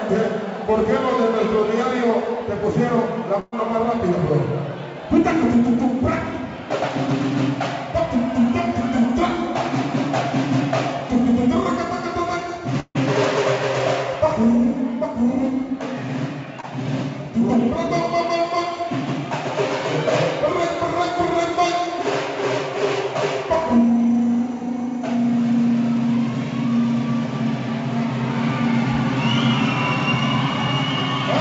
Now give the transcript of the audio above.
nomás, nomás rápido, bro. Puta que tu tu tu pra. Bum, bum, bum.